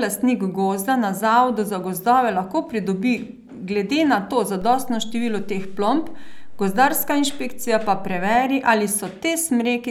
lastnik gozda na zavodu za gozdove lahko pridobi glede na to zadostno število teh plomb, gozdarska inšpekcija pa preveri, ali so te smrekice